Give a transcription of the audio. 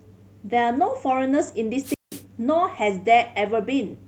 there are no foreigners in this nor has there ever been